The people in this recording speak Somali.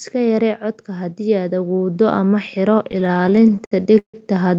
Iska yaree codka haddii aad awooddo, ama xidho ilaalinta dhegta haddii aadan